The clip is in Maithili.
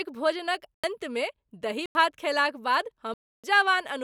भोजनक अन्तमे दही भात खयलाक बाद हम ऊर्जावान